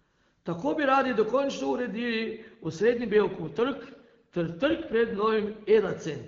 Tako bi radi dokončno uredili osrednji Bevkov trg ter trg pred novim Eda